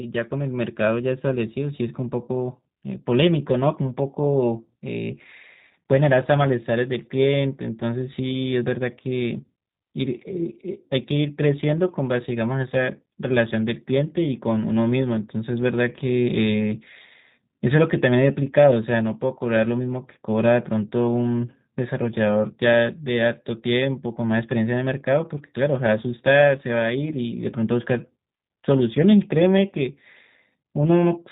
ya con el mercado ya establecido, sí es como un poco eh, polémico, ¿no? Como un poco eh, pueden generar hasta malestares del cliente, entonces sí es verdad que ir, eh, eh, hay que ir creciendo con base, digamos, a esa relación del cliente y con uno mismo, entonces es verdad que eh, eso es lo que también he aplicado, o sea, no puedo cobrar lo mismo que cobra de pronto un desarrollador ya de harto tiempo, con más experiencia en el mercado, porque claro, se va a asustar, se va a ir y de pronto a buscar soluciones y créeme que uno no